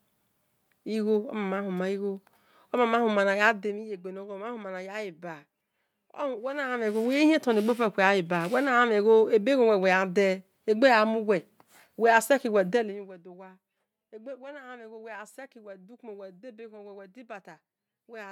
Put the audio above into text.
igho omama huma nayademhin nayale eba uwena gha mhen igho uwi-yanyihia tolagbe fo uwe kueleba uwegha seki uwe